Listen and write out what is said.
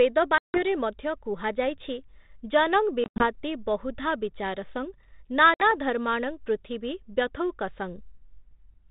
ବେଦବାକ୍ୟରେ ମଧ୍ୟ କୁହାଯାଇଛି 'ଜନଂ ବିଭାତି ବହୁଧା ବିଚାରସଂ ନାନାଧର୍ମାଣଂ ପୃଥିବୀ ବ୍ୟଥୌକସଂ' ।